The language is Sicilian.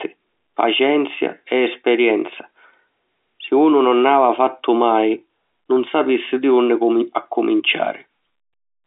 pacenzia e esperienza; si unu nun nn'ha fattu mai, nun sapissi di unni accuminciari.